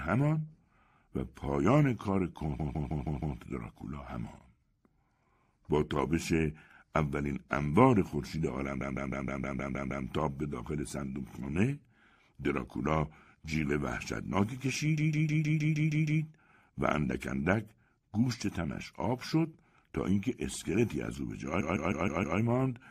همان و پایان کار کنت دراکولا همان. با تابش اولین انوار خورشید عالمتاب به داخل صندوقخانه دراکولا جیغ وحشتناکی کشید و اندک اندک گوشت تنش آب شد تا اینکه اسکلتی از او به جای ماند